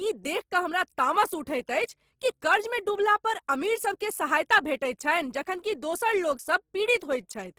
ई देखि कऽ हमरा तामस उठैत अछि कि कर्जमे डुबला पर अमीरसभकेँ सहायता भेटैत छनि जखन कि दोसरलोकसभ पीड़ित होइत छथि।